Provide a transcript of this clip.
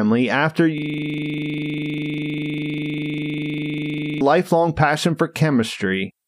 family after you lifelong passion for chemistry